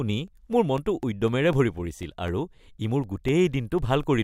শুনি মোৰ মনটো উদ্যমেৰে ভৰি পৰিছিল আৰু ই মোৰ গোটেই দিনটো ভাল কৰি